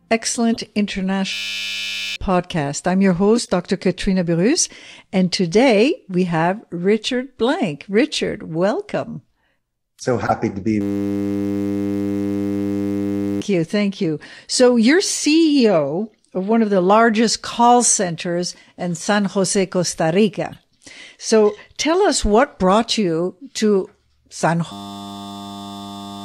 Excellent International Podcast. I'm your host, Dr. Katrina Burrus, and today we have Richard Blank. Richard, welcome. So happy to be you. Thank you. So, you're CEO of one of the largest call centers in San Jose, Costa Rica. So, tell us what brought you to San American,